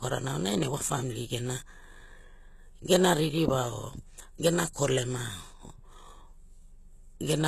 kwarana aonai ne wa famili gena, gena ririwa or gena kolema or gena